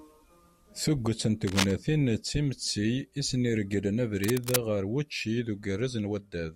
Tuget n tegnatin d timetti i asen-iregglen abrid ɣer wučči d ugerrez n waddad.